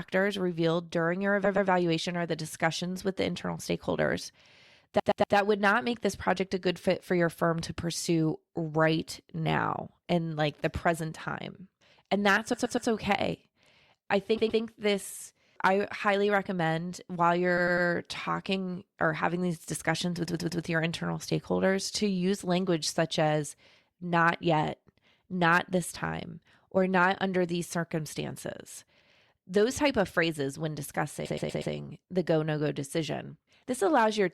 factors revealed during your evaluation or the discussions with the internal stakeholders that would not make this project a good fit for your firm to pursue right now in like the present time. And that's okay. I think this, I highly recommend while you're talking or having these discussions with your internal stakeholders to use language such as not yet, not this time, or not under these circumstances. Those type of phrases when discussing the go no go decision. This allows your